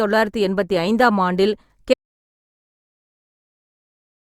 தொள்ளாயிரத்து எண்பத்தி ஐந்தாம் ஆண்டில், வழங்கப்பட்டது.